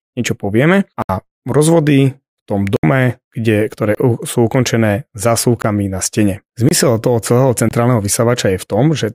niečo povieme. A rozvody v tom dome, kde, ktoré sú ukončené zasúkami na stene. Zmysel toho celého centrálneho vysávača je v tom, že